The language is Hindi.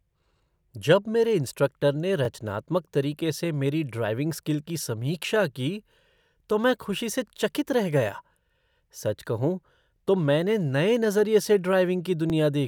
जब मेरे इंस्ट्रक्टर ने रचनात्मक तरीके से मेरी ड्राइविंग स्किल की समीक्षा की, तो मैं खुशी से चकित रह गया। सच कहूँ तो मैंने नए नज़रिए से ड्राइविंग की दुनिया